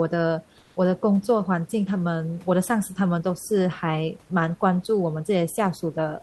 的我的工作环境，他们我的上司他们都是还蛮关注我们这些下属的呃